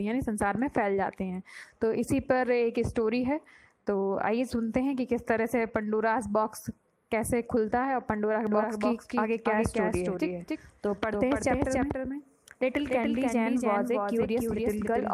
हैं यानी संसार में फैल जाते हैं तो इसी पर एक स्टोरी है तो आइए सुनते हैं कि किस तरह से पंडोरास बॉक्स कैसे खुलता है और पंडोरा बॉक्स की आगे क्या स्टोरी है ठीक तो पढ़ते हैं इस चैप्टर में little Candy Jane was a curious little girl of